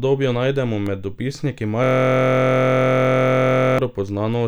obdobju najdemo med dopisniki dobro poznano